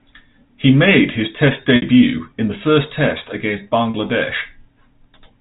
He made his Test debut in the first Test against Bangladesh.